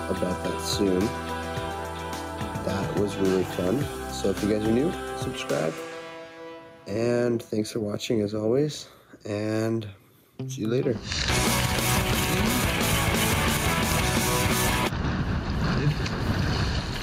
about that soon. That was really fun. So if you guys are new, subscribe. And thanks for watching as always, and see you later.